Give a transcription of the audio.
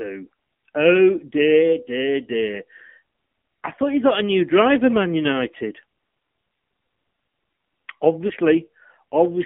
two. Oh dear, dear, dear! I thought you got a new driver, Man United. Obviously, obviously,